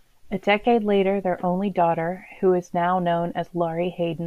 A decade later their only daughter, who is now known as Laurie Hayden,